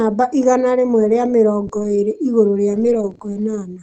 namba igana rĩmwe rĩa mĩrongo ĩĩrĩ igũrũ rĩa mĩrongo ĩnana